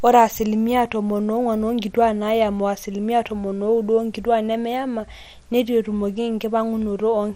ore asilimia tomon oong'wan oonkituaak naayama o asilimia tomon ooudo oonkituaak nemeyama neitu etumoki enkipangunoto